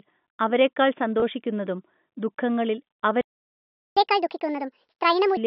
അവരെക്കാൾ സന്തോഷിക്കുന്നതും ദുഃഖങ്ങളിൽ അവരെക്കാൾ ദുഃഖിക്കുന്നതും സ്ത്രൈണമൂല്യങ്ങളിൽ